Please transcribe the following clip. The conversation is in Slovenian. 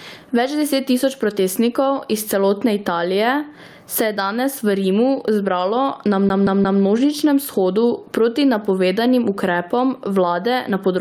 Več deset tisoč protestnikov iz celotne Italije se je danes v Rimu zbralo na množičnem shodu proti napovedanim ukrepom vlade na